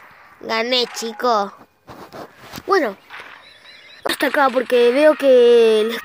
Gané, chico. Bueno. hasta acá porque veo que el